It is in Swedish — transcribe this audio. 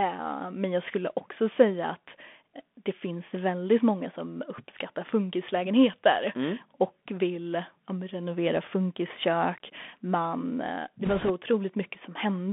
Eh, men jag skulle också säga att det finns väldigt många som uppskattar funkislägenheter mm. och vill ja, renovera funkiskök. Man, eh, det var så otroligt mycket som hände